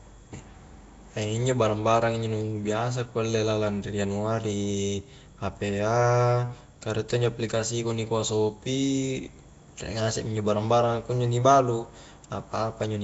injo barang-baranga injo nu biasa pole lalang ri anua ri hp a ka riek to injo aplikasi ku nikua shoope riek ngasek minjo barang-baranga kunjo ni balu apa-apa njo